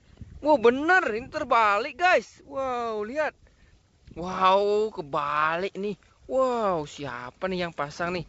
Wow bener ini terbalik guys Wow lihat Wow kebalik nih Wow, siapa nih yang pasang nih?